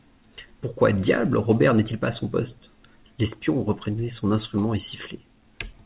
Pourquoi, diable, Robert n'est-il pas à son poste ? L'espion reprenait son instrument et sifflait.